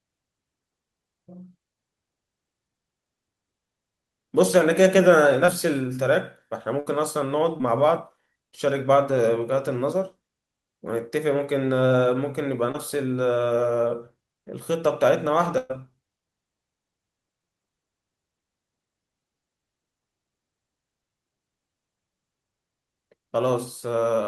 بص احنا كده كده نفس التراك فاحنا ممكن أصلا نقعد مع بعض نشارك بعض وجهات النظر ونتفق ممكن آه، ممكن نبقى نفس ال- آه، الخطة بتاعتنا واحدة خلاص آه،